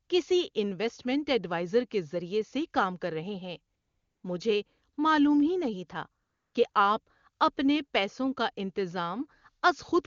کسی investment adviser کے ذریعے سے کام کر رہے ہیں، مجھے معلوم ہی نہیں تھا کہ آپ اپنے پیسوں کا انتظام از خود